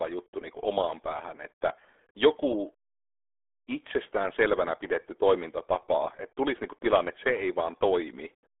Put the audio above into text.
juttu niin kuin omaan päähän, että joku itsestään selvänä pidetty toimintatapa, että tulisi niin kuin tilanne, että se ei vaan toimi,